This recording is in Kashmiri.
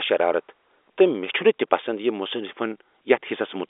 شرارت تہٕ مےٚ چھنہٕ تہ پسند یِہ مصنفن یتھ حصس